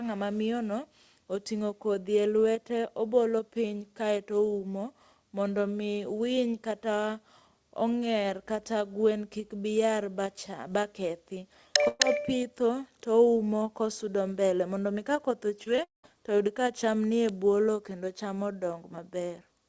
ng'ama miyono oting'o kodhi e luete obolo piny kae toumo mondomii winy kata ong'er kata gwen kik biyar bakethi. Koro opitho to oumo kosudo mbele mondomii ka koth ochue toyud ka cham nie buo loo kendo cham odong maber.